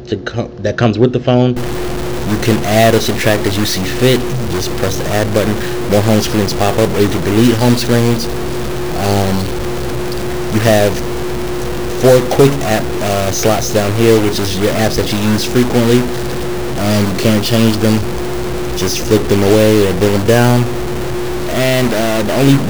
to com that comes with the phone you can add or subtract as you see fit. Just press the add button. More home screens pop up, or you can delete home screens. Um, you have four quick app uh, slots down here, which is your apps that you use frequently, and you can't change them. Just flick them away or bring them down. And uh, the only